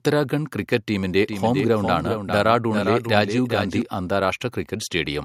Uttarakhand cricket ടീമിന്റെ home ഗ്രൗണ്ടാണ് ഡെറാഡൂണിലെ രാജീവ് ഗാന്ധി അന്താരാഷ്ട്ര ക്രിക്കറ്റ് സ്റ്റേഡിയം.